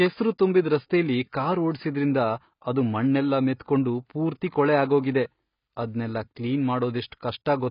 ಕೆಸ್ರು ತುಂಬಿದ್ ರಸ್ತೆಲಿ ಕಾರ್ ಓಡ್ಸಿದ್ರಿಂದ ಅದು ಮಣ್ಣೆಲ್ಲ ಮೆತ್ಕೊಂಡು ಪೂರ್ತಿ ಕೊಳೆ ಆಗೋಗಿದೆ. ಅದ್ನೆಲ್ಲ ಕ್ಲೀನ್ ಮಾಡೋದೆಷ್ಟ್ ಕಷ್ಟ